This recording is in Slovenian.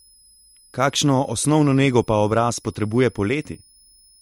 Kakšno osnovno nego pa obraz potrebuje poleti?